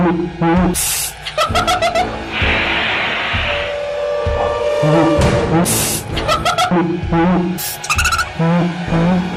head?